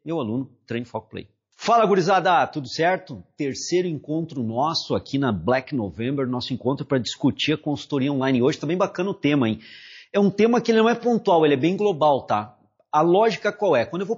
meu aluno, Treino Foco Play. Fala gurizada, tudo certo? Terceiro encontro nosso aqui na Black November, nosso encontro para discutir a consultoria online hoje. Tá bem bacana o tema, hein? É um tema que não é pontual, ele é bem global, tá? A lógica qual é? Quando eu vou